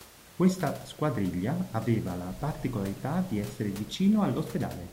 Questa squadriglia aveva la particolarità di esser vicino all'ospedale.